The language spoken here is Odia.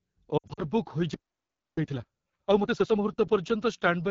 ଓଭରବୁକ୍ ହେଇଯାଇଥିଲା ଆଉ ମୋତେ ଶେଷ ମୁହୂର୍ତ୍ତ ପର୍ଯ୍ୟନ୍ତ ଷ୍ଟାଣ୍ଡବାଇରେ